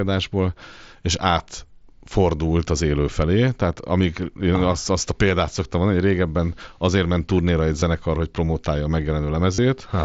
és át fordult az élő felé, tehát amíg én ah. azt, azt a példát szoktam mondani, hogy régebben azért ment turnéra egy zenekar, hogy promotálja a megjelenő lemezét,